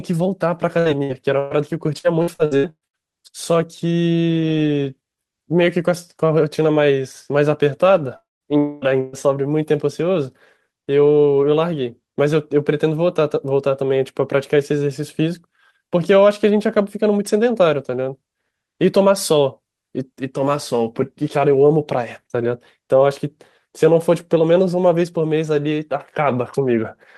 que voltar pra academia, que era uma parada que eu curtia muito fazer, só que meio que com a, com a rotina mais, mais apertada, ainda sobre muito tempo ocioso, eu, eu larguei. Mas eu, eu pretendo voltar, ta- voltar também, tipo, a praticar esse exercício físico, porque eu acho que a gente acaba ficando muito sedentário, tá ligado? E tomar sol, e, e tomar sol, porque, cara, eu amo praia, tá ligado? Então, eu acho que se eu não for, tipo, pelo menos uma vez por mês ali, acaba comigo.